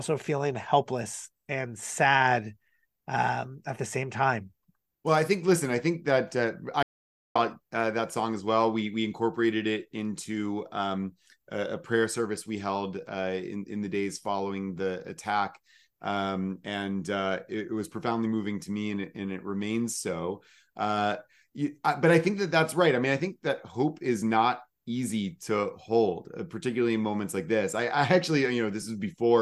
also feeling helpless and sad um, at the same time. Well, I think. Listen, I think that uh, I've about uh, that song as well. We we incorporated it into um, a, a, prayer service we held uh, in in the days following the attack, um, and uh, it, it, was profoundly moving to me, and it, and it remains so. Uh, you, I, but I think that that's right. I mean, I think that hope is not easy to hold, uh, particularly in moments like this. I, I, actually, you know, this is before